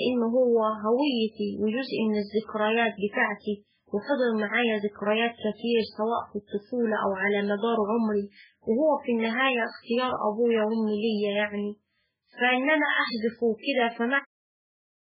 لإن هوه هويتي وجزء من الذكريات بتاعتي وحضر معايا زكريات كتير سواء في الطفولة أو على مدار عمري وهو في النهاية اختيار أبويا وأمي ليا يعني، قإن أنا أحذفه أو كدا فمعنى